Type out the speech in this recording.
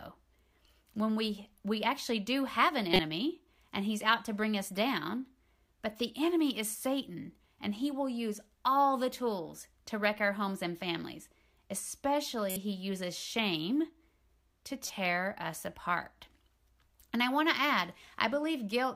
though. When we, we actually do have an enemy and he's out to bring us down, but the enemy is Satan and He will use all the tools to wreck our homes and families. Especially, He uses shame to tear us apart. And I want to add, I believe guilt